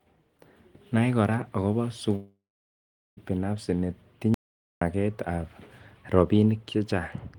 Nai kora akobo binafsi netinyei maket ab robinik chechang.